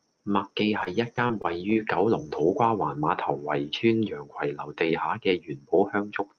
麥記係一間位於九龍土瓜灣馬頭圍邨洋葵樓地下嘅元寶香燭